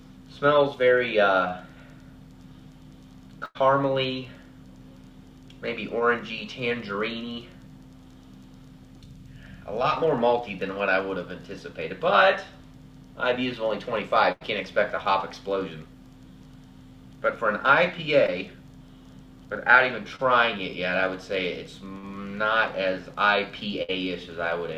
smells very uh, caramely, maybe orangey, tangerine a lot more malty than what I would have anticipated, but IBU is only 25. You can't expect a hop explosion. But for an IPA, without even trying it yet, I would say it's not as IPA-ish as I would